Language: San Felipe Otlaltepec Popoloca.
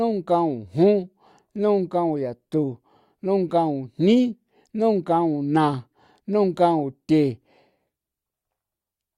nunkau jon, nunkau yatu, nunkau jni, nunkau na, nunkau the,